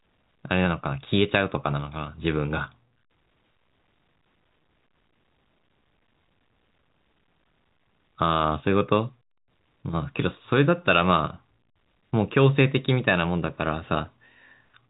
あれなのかな、消えちゃうとかなのかな、自分が。ああ、そういうことまあけど、それだったらまあ、もう強制的みたいなもんだからさ、